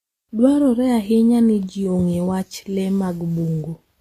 Dwarore ahinya ni ji ong'e wach le mag bungu.